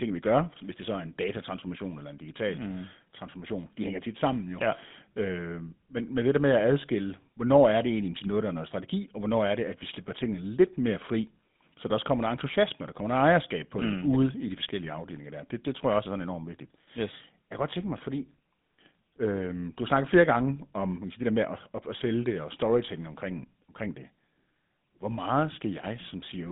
ting, vi gør, hvis det så er en datatransformation eller en digital mm. transformation. De hænger tit sammen jo. Ja. Øh, men, men det der med at adskille, hvornår er det egentlig noget, der er noget strategi, og hvornår er det, at vi slipper tingene lidt mere fri, så der også kommer noget entusiasme, der kommer noget ejerskab på det mm. ude i de forskellige afdelinger der. Det, det tror jeg også er sådan enormt vigtigt. Yes. Jeg kan godt tænke mig, fordi øh, du har snakket flere gange om sige, det der med at, at, at sælge det og storytelling omkring omkring det. Hvor meget skal jeg som CEO